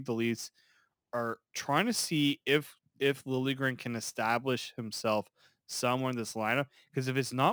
the Leafs are trying to see if if Liljegren can establish himself somewhere in this lineup. Because if it's not